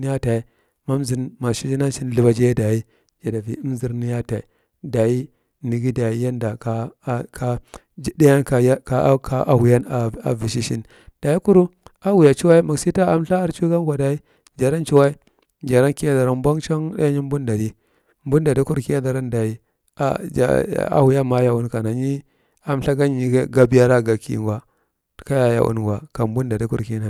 fa, ma amzan, ma shi shinana sa mlthabaji dayi jada amzariye ata dayi nagi dayi janda ka, ka jiɗeyen ka, ka a hawya a avi shishin. Dayi kura ahawya auwa, magsi ta amltaar augankwa dayi jaran cuwa, jaran kiyadau mboncang ɗenya mbuddaji buddajikur kiyadar aja ya ahawyama a yauni kana amltha gan nyi ga bira saki ngwa kayo yuun ngwa kamɓondajikur kin